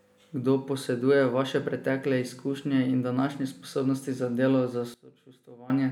Kdo poseduje vaše pretekle izkušnje in današnje sposobnosti za delo, za sočustvovanje?